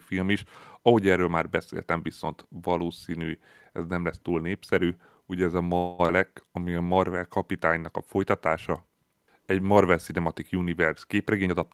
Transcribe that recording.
film is. Ahogy erről már beszéltem, viszont valószínű, ez nem lesz túl népszerű. Ugye ez a Marvelek, ami a Marvel kapitánynak a folytatása, egy Marvel Cinematic Universe képregény